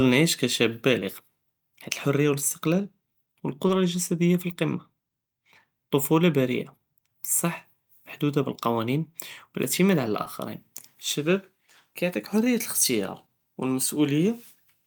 נעיש קشاف בלה חית אלחריה ו אלאסתقلال, ו אלקדרה אלג'סדיה פלקומה, אלטפולה בריאה, בסח מחדודה בלקוואנין, ו לאעתמד על האחרין, אלשباب קיעטיך חריה אלאח'תיאר ו אלמס'וליה